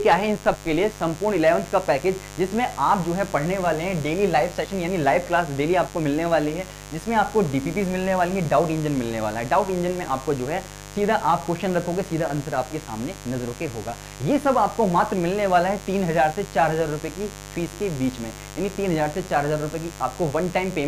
आए इन सब के लिए संपूर्ण इलेवंथ का पैकेज जिसमें आप जो है पढ़ने वाले हैं डेली लाइव सेशन यानी लाइव क्लास डेली आपको मिलने वाली है जिसमें आपको डीपीपीज मिलने वाली है डाउट इंजन मिलने वाला है डाउट इंजन में आपको जो है सीधा आप क्वेश्चन रखोगे सीधा आंसर आपके सामने नजरों के होगा ये सब आपको मात्र मिलने वाला है तीन हजार से चार हजार रुपए की फीस के बीच में यानी तीन हजार से चार हजार रुपए की आपको वन टाइम